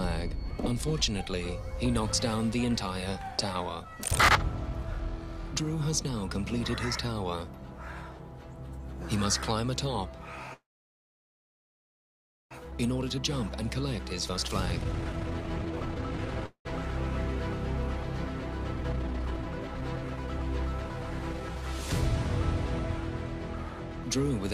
flag. Unfortunately, he knocks down the entire tower. Drew has now completed his tower. He must climb atop in order to jump and collect his first flag. drew with